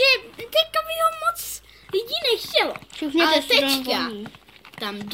že teďka by ho moc lidí nechtělo. Všichni Ale teďka tam